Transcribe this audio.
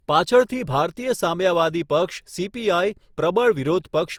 પાછળથી ભારતીય સામ્યવાદી પક્ષ, સીપીઆઈ પ્રબળ વિરોધ પક્ષ